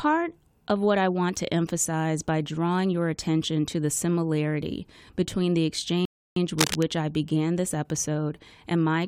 Part of what I want to emphasize by drawing your attention to the similarity between the exchange with which I began this episode and my